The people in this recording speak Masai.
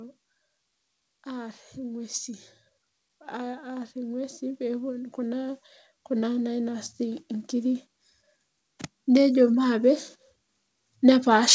aarr ing'uesi aarr ing'uesi peepuo Kuna Kuna nainosi inkirik, nejo maape nepaash